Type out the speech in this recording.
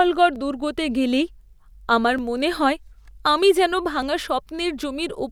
দুর্গতে গেলেই আমার মনে হয় আমি যেন ভাঙা স্বপ্নের জমির